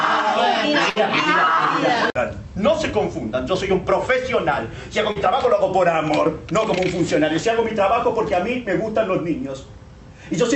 No se confundan, yo soy un profesional. Si hago mi trabajo lo hago por amor, no como un funcionario. Si hago mi trabajo porque a mí me gustan los niños. Y yo